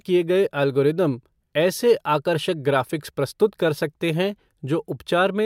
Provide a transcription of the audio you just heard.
किए गए एल्गोरिदम ऐसे आकर्षक ग्राफ़िक्स प्रस्तुत कर सकते हैं जो उपचार में